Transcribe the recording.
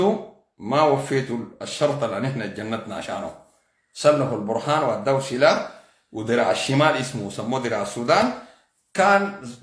انتو ما وفيتوا الشرط اللي نحن اتجنتنا عشانه سلفوا البرهان وادوا سلاح ودراع الشمال اسمه سموه دراع السودان كان